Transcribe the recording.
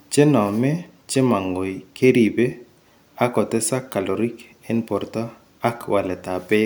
Chename che ma ngoy keriibe ak kotesak caloric en borto ak welelletab beek.